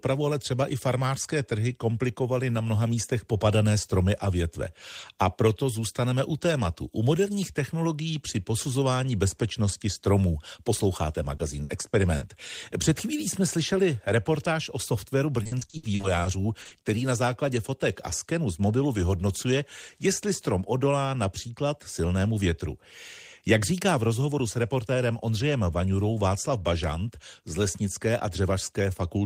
dopravu, ale třeba i farmářské trhy komplikovaly na mnoha místech popadané stromy a větve. A proto zůstaneme u tématu. U moderních technologií při posuzování bezpečnosti stromů posloucháte magazín Experiment. Před chvílí jsme slyšeli reportáž o softwaru brněnských vývojářů, který na základě fotek a skenu z mobilu vyhodnocuje, jestli strom odolá například silnému větru. Jak říká v rozhovoru s reportérem Ondřejem Vaňurou Václav Bažant z Lesnické a dřevařské fakulty